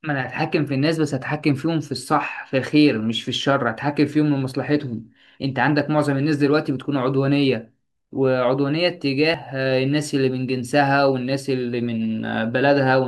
ما انا هتحكم في الناس بس هتحكم فيهم في الصح في الخير مش في الشر هتحكم فيهم لمصلحتهم انت عندك معظم الناس دلوقتي بتكون عدوانية وعدوانية تجاه آه، الناس اللي من جنسها والناس اللي من آه، بلدها